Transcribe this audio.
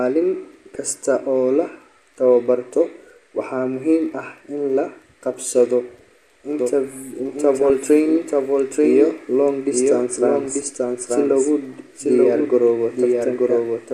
Maalin kasta oo la tababarto, waxaa muhiim ah in la qabsado interval training iyo long-distance runs si loogu diyaargaroobo tartanka